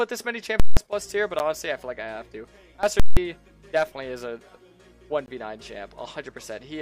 put this many champs S plus tier, but honestly, I feel like I have to. Master Yi definitely is a 1v9 champ, 100%. He